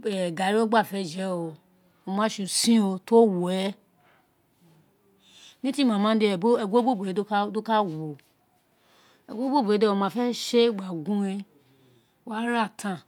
garri wo gba fe je, o ma se usin, to wuo ni ti mama de egun obobo we ka yon egun obobo we wo mafe see gba gun we wo wa ra ataan,